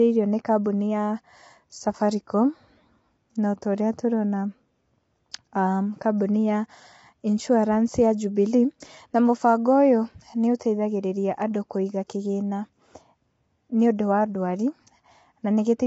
nĩ kambũni ya Safaricom, na ta ũrĩa tũrona a kambũni ya insurance ya Jubilee , na mũbango ũyũ nĩ ũteithagĩrĩria andũ kũiga kĩgĩna nĩ ũndũ wa ndwari, na